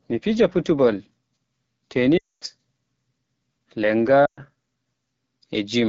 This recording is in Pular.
mi fija futball, tennis, lannga, e gym.